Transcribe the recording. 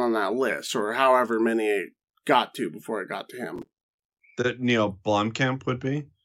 on that list, or however many it got to before it got to him. That Neil Blomkamp would be.